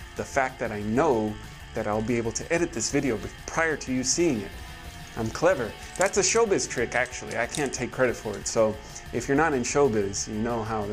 the fact that I know that I'll be able to edit this video prior to you seeing it. I'm clever. That's a showbiz trick, actually. I can't take credit for it. So if you're not in showbiz, you know how the